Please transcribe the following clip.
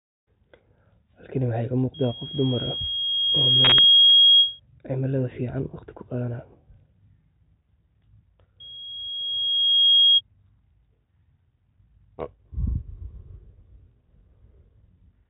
Meshan waxaa igamauqda qof dumar ah cimiladha fican waqti kuqaadhanayo.